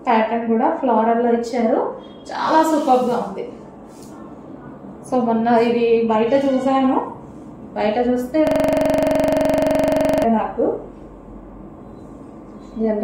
pattern కూడా ఫ్లోరల్లో ఇచ్చారు చాలా సూపర్గా ఉంది సో మొన్న ఇది బయట చూసాను బయట చూస్తే నాకు